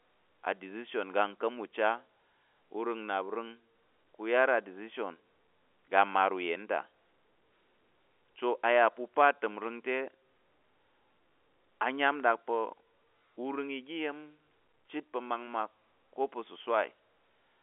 adicision aga nka̱m ucha u rəng nnap rəng. u yar adicision aga mmar uyen ta so a yà pa̱ u pa atimring te ayam ɗak pa̱ u rəng oga iya̱m chit makmak ko pa̱ susai